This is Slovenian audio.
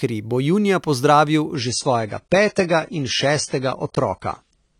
rokerji bo junija pozdravil že svojega petega in šestega otroka.